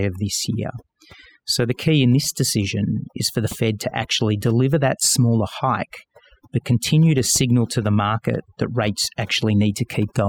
of this year. So, the key in this decision is for the Fed to actually deliver that smaller hike, but continue to signal to the market that rates actually need to keep